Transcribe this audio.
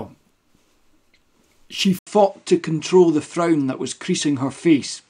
She fought to control the frown that was creasing her face.